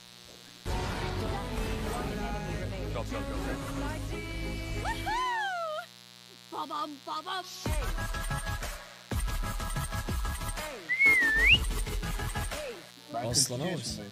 babam babam. Aslana mı?